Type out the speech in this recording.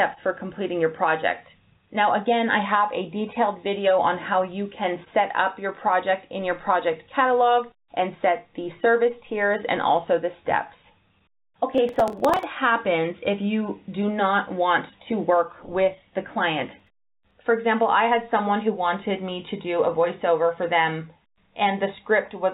steps for completing your project. Now again, I have a detailed video on how you can set up your project in your project catalog and set the service tiers and also the steps. Okay, so what happens if you do not want to work with the client? For example, I had someone who wanted me to do a voiceover for them and the script was